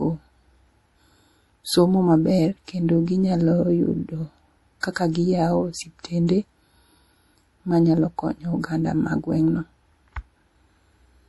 somo maber to ginyalo yudo kaka giyawo osiptende manyalo konyo oganda ma gweng' no.